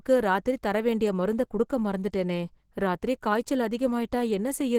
ராத்திரி தர வேண்டிய மருந்த, குடுக்க மறந்துட்டேனே... ராத்திரி காய்ச்சல் அதிகமாயிட்டா என்ன